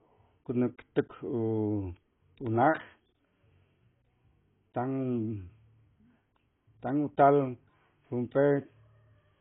ukänäktuk u- unaj tan tan utal junp'ee